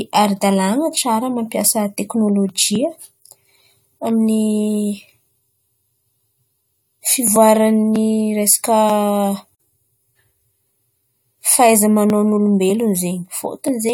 ara-dàlan̈a tsara mampiasa teknôlôjia amin'ny fivoaran̈y resaka fahaiza-manao ny olombelon̈o zen̈y. Fôtony